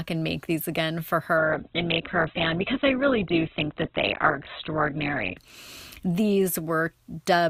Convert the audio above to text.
and make these again for her and make her a fan because I really do think that they are extraordinary. These were dubbed